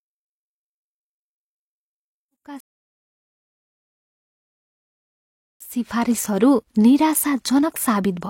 रोमका रेस्टुरेन्टहरूका लागि गाइडबुकका सिफारिसहरू निराशाजनक साबित